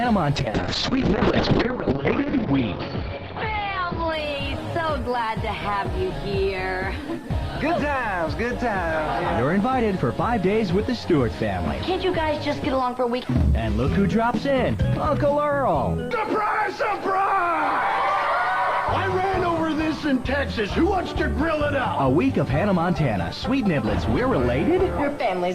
Hannah Montana, Sweet Niblets, We're Related Week. Family! So glad to have you here. Good times, good times. You're invited for five days with the Stewart family. Can't you guys just get along for a week? And look who drops in, Uncle Earl. Austin, Texas. Who wants to grill it up? A week of Hannah Montana. Sweet Niblets, we're related? Your family's